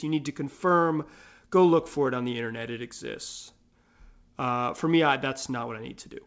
you need to confirm, go look for it on the internet. It exists. Uh, for me, I, that's not what I need to do.